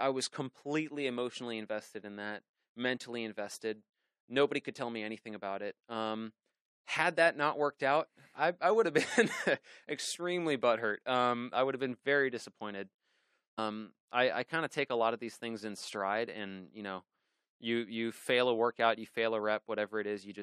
I was completely emotionally invested in that, mentally invested. Nobody could tell me anything about it. Um, had that not worked out, I, I would have been extremely butthurt. Um, I would have been very disappointed. um, I, I kind of take a lot of these things in stride, and you know, you you fail a workout, you fail a rep, whatever it is, you